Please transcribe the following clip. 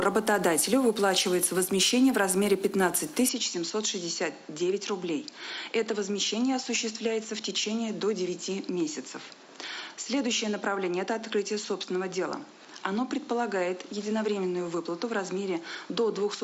работодателю выплачивается возмещение в размере 15 769 рублей. Это возмещение осуществляется в течение до 9 месяцев. Следующее направление – это открытие собственного дела. Оно предполагает единовременную выплату в размере до